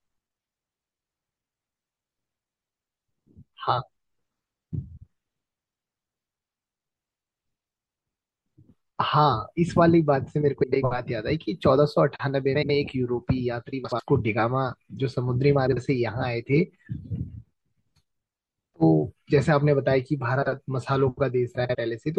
हाँ हाँ इस वाली बात से मेरे को एक बात याद आई कि 1498 में एक यूरोपीय यात्री वास्को डिगामा जो समुद्री मार्ग से यहाँ आए थे तो जैसे आपने बताया कि भारत मसालों का देश रहा है पहले से तो